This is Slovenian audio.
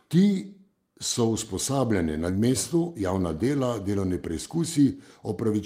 Ti so usposabljanje na mestu, javna dela, delovni preizkusi, opravičila